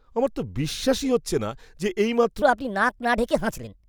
আমার তো বিশ্বাসই হচ্ছে না যে এইমাত্র আপনি নাক না ঢেকে হাঁচলেন!